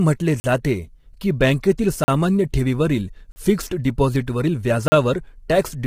म्हटले जाते की बॅँकेतील सामान्य ठेवीवरील फिक्स्ड डिपॉजिटवरील व्याजावर टॅक्स